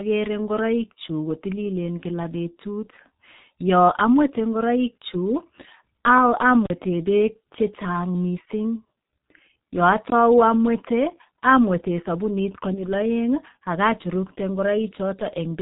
akere ngoroikyuk kotililen kila betut, yo amwete ngoroikyuk, amwete beek chechang mising, yo atau amwete, amwete sabunit konyil aeng ii ak achurukte ngoroik choto eng